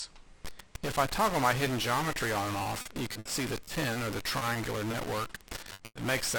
If I toggle my hidden geometry on and off, you can see the tin or the triangular network that makes that